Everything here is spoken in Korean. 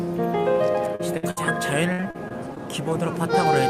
자연을 기본으로 바탕으로